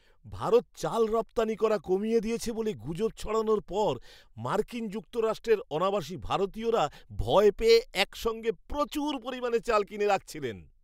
ভারত চাল রপ্তানি করা কমিয়ে দিয়েছে বলে গুজব ছড়ানোর পর মার্কিন যুক্তরাষ্ট্রের অনাবাসী ভারতীয়রা ভয় পেয়ে একসঙ্গে প্রচুর পরিমাণে চাল কিনে রাখছিলেন।